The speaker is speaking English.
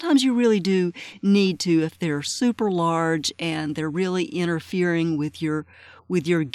sometimes you really do need to if they're super large and they're really interfering with your with your